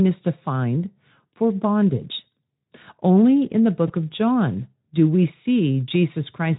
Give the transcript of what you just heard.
is defined for bondage. Only in the book of John do we see Jesus Christ